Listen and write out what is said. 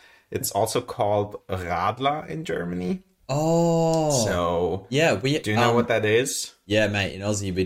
it's also called Radler in Germany. Oh, so yeah, we do you know um, what that is? Yeah, mate. In Aussie, we